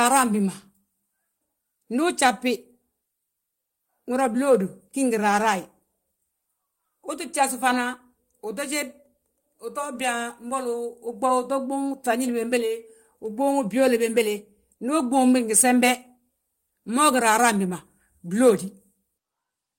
raaraayi bi ma? Ndu ujasbi, nhúra blóodu bgí ngi raaraayi, uu tti bjas fana, uto jéd, uto byaa, mbolu utu ɓuuŋ ŧañili bembéle, uɓuuŋi byóoli bembéle, ndu uɓuubi ngi sembe. Moo gí raaraabi ma, blóodi.